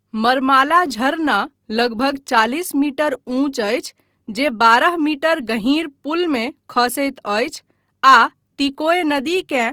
मर्माला झरना लगभग चालिस मीटर ऊँच अछि, जे बारह मीटर गँहीर पुलमे खसैत अछि आ तीकोय नदीकेँ